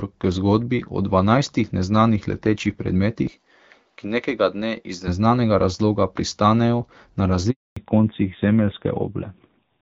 k zgodbi o dvanajstih neznanih letečih predmetih, ki nekega dne iz neznanega razloga pristanejo na različnih koncih zemeljske oble.